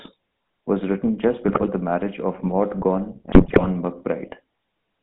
was written just before the marriage of Maud Gonne and John MacBride.